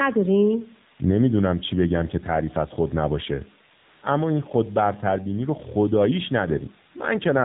نداری؟ نمیدونم چی بگم که تعریف از خود نباشه اما این خود برتربینی رو خداییش نداریم من که